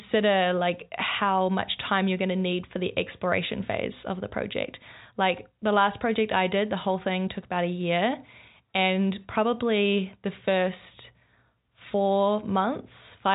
consider like how much time you're going to need for the exploration phase of the project. Like the last project I did, the whole thing took about a year and probably the first 4 months, 5